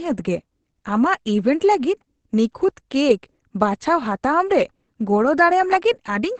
ᱜᱮ ! ᱟᱢᱟᱜ ᱤᱵᱷᱮᱱᱴ ᱞᱟᱹᱜᱤᱫ ᱱᱤᱠᱷᱩᱛ ᱠᱮᱠ ᱵᱟᱪᱷᱟᱣ ᱦᱟᱛᱟᱣᱟᱢ ᱨᱮ ᱜᱚᱲᱚ ᱫᱟᱲᱮᱭᱟᱢ ᱞᱟᱹᱜᱤᱫ ᱟᱹᱰᱤᱧ